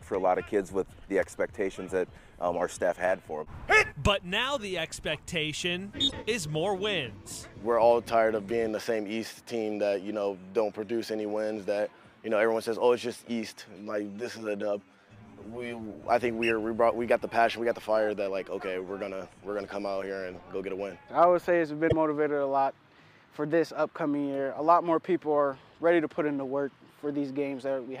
for a lot of kids with the expectations that um, our staff had for them. But now the expectation is more wins. We're all tired of being the same East team that, you know, don't produce any wins, that, you know, everyone says, oh, it's just East. Like, this is a dub we I think we are we brought we got the passion, we got the fire that like okay, we're gonna we're gonna come out here and go get a win. I would say it's been motivator a lot for this upcoming year. A lot more people are ready to put in the work for these games that we